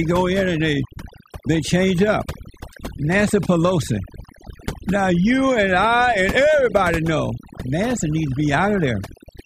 go in and they they change up. Nancy Pelosi. Now you and I and everybody know Nancy needs to be out of there.